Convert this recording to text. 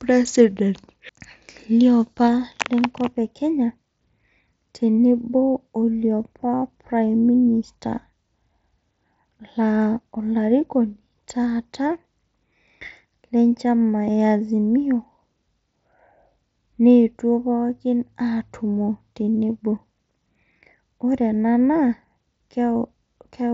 president lenkop e Kenya .tenebo oliapa prime minister laa olarikoni taata, lenchama e azimio. neetuo pookin aatumo tenebo. ore ena na amekuja